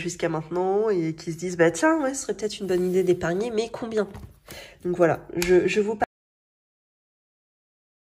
jusqu'à maintenant et qui se disent bah tiens ouais, ce serait peut-être une bonne idée d'épargner mais combien donc voilà, je, vous